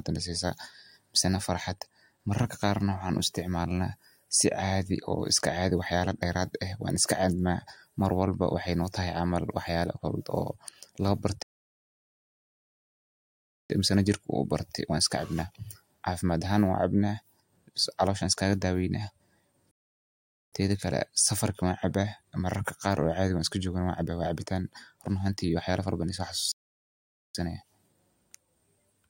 naasisa mise farxad. mararka qar na waxan u isticmaalna si caadi oo iska caadi waxba dheerad eh wan iska cabna Mar walbo maxay noo tahay waxba camal oo loo barte masana jirku uu ubarte, wan iska cabna, caafimad ahan na wan ucabna mise calosh an iskaga daaweyna, teedi kale safarka wan cabaa mararka qar on isja jogo na wan cabaa, waa caabitan. run ahanti waxyaba fara uu iso xasuusini haya